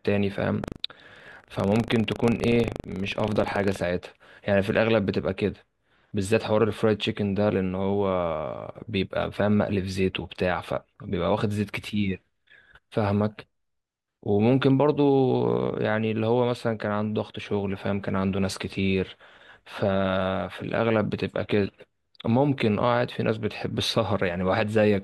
تاني فاهم فممكن تكون ايه مش افضل حاجه ساعتها يعني في الاغلب بتبقى كده بالذات حوار الفرايد تشيكن ده لان هو بيبقى فاهم مقلي في زيت وبتاع فبيبقى واخد زيت كتير فاهمك وممكن برضو يعني اللي هو مثلا كان عنده ضغط شغل فاهم كان عنده ناس كتير ففي الاغلب بتبقى كده ممكن اه عاد في ناس بتحب السهر يعني واحد زيك